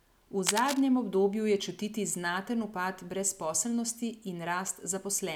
V zadnjem obdobju je čutiti znaten upad brezposelnosti in rast